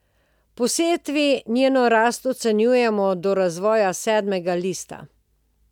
Po setvi njeno rast ocenjujemo do razvoja sedmega lista.